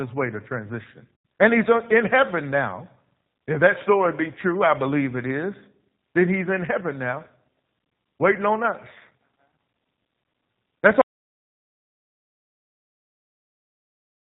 his way to transition. And he's in heaven now. If that story be true, I believe it is, then he's in heaven now, waiting on us. That's